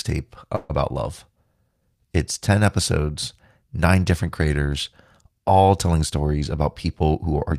mixtape about love. It's 10 episodes, nine different creators, all telling stories about people who are